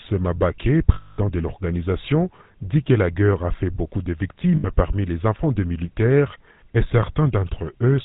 Mabake, président de l'organisation, dit que la guerre a fait beaucoup de victimes parmi les enfants de militaires et certains d'entre eux